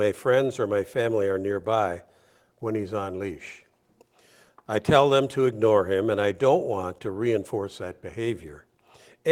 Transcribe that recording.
my friends or my family are nearby when he's on leash. I tell them to ignore him, and I don't want to reinforce that behavior.